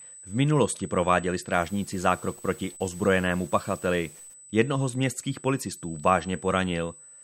V minulosti prováděli strážníci zákrok proti ozbrojenému pachateli. Jednoho z městských policistů vážně poranil.